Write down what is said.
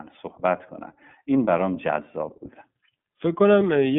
صحبت کنن این برام جذاب بوده فکر کنم یه